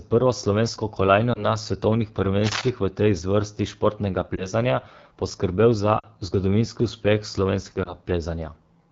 prvo slovensko kolajno na svetovnih prvenstvih v tej zvrsti športnega plezanja poskrbel za zgodovinski uspeh slovenskega plezanja.